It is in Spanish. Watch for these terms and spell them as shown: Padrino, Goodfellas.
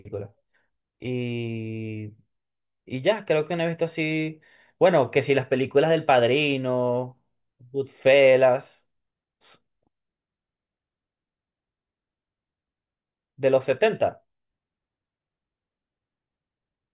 película. Y, y ya, creo que no he visto así. Bueno, que si las películas del Padrino, Goodfellas, s- de los setenta